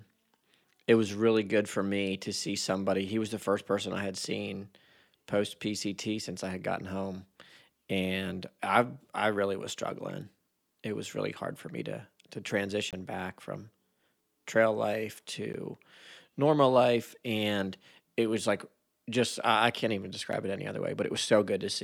it was really good for me to see somebody. He was the first person I had seen post PCT since I had gotten home, and I I really was struggling. It was really hard for me to to transition back from trail life to normal life, and it was like just I can't even describe it any other way. But it was so good to see